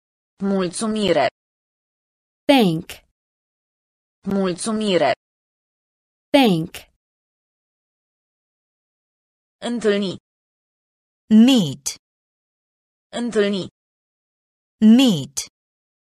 Mulțumire. Thank. Mulțumire. Thank. Întâlni. Meet. Întâlni. Meet.